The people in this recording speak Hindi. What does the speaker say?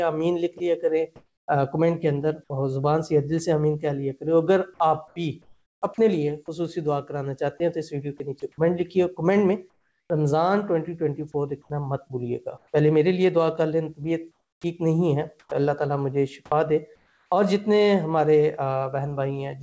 अमीन लिख लिया करें कमेंट के अंदर और ज़ुबान से या दिल से अमीन कह लिया करें अगर आप भी अपने लिए खसूसी दुआ कराना चाहते हैं तो इस वीडियो के नीचे कमेंट लिखिए कमेंट में रमज़ान 2024 देखना मत भूलिएगा पहले मेरे लिए दुआ कर लें तबीयत ठीक नहीं है तो अल्लाह ताला मुझे शिफा दे और जितने हमारे बहन भाई हैं